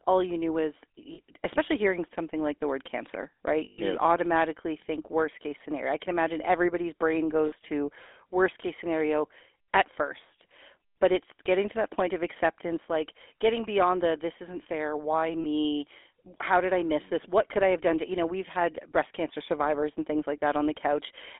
All you knew was, especially hearing something like the word cancer, right? you yeah. automatically think worst case scenario. I can imagine everybody's brain goes to worst case scenario at first but it's getting to that point of acceptance like getting beyond the this isn't fair why me how did I miss this? What could I have done to, you know, we've had breast cancer survivors and things like that on the couch.